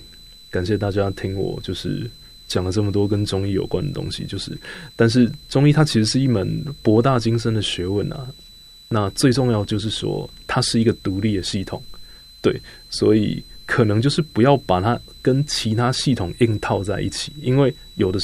感谢大家听我就是讲了这么多跟中医有关的东西，就是但是中医它其实是一门博大精深的学问啊。那最重要就是说，它是一个独立的系统，对，所以可能就是不要把它跟其他系统硬套在一起，因为有的